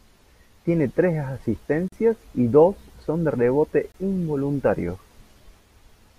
Tiene tres asistencias y dos son de rebote involuntario.